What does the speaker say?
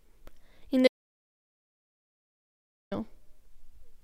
In da njo.